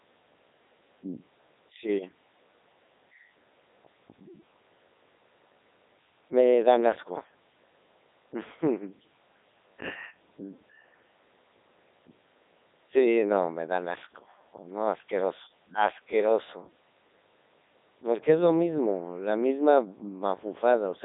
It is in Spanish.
Sí, me dan asco. Sí, no, me dan asco. No, asqueroso. Asqueroso. Porque es lo mismo, la misma mafufada, o